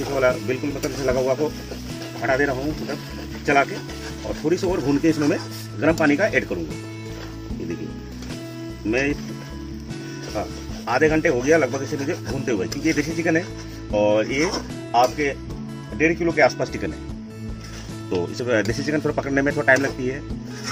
वाला बिल्कुल मतलब जैसे लगा हुआ को हटा दे रहा हूँ मतलब चला के और थोड़ी सी और भून के इसमें मैं गर्म पानी का ऐड करूँगा ये देखिए मैं हाँ आधे घंटे हो गया लगभग इसे मुझे भूनते हुए क्योंकि ये देसी चिकन है और ये आपके डेढ़ किलो के आसपास चिकन है तो इसे देसी चिकन थोड़ा पकड़ने में थोड़ा टाइम लगती है